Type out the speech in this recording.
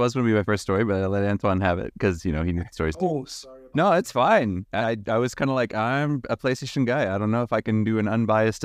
was going to be my first story, but I let Antoine have it because you know he needs stories. Too. Oh, sorry. No, it's fine. I I was kind of like I'm a PlayStation guy. I don't know if I can do an unbiased